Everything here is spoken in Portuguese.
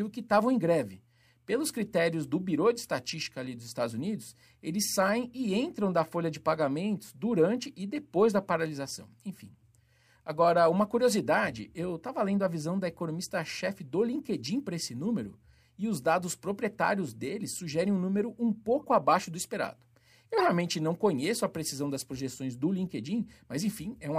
que estavam em greve pelos critérios do Biro de Estatística ali dos Estados Unidos, eles saem e entram da folha de pagamentos durante e depois da paralisação. Enfim. Agora, uma curiosidade, eu estava lendo a visão da economista-chefe do LinkedIn para esse número, e os dados proprietários dele sugerem um número um pouco abaixo do esperado. Eu realmente não conheço a precisão das projeções do LinkedIn, mas enfim, é um